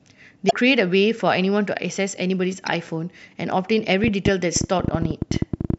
they create a way for anyone to access anybody's iPhone and obtain every detail that's stored on it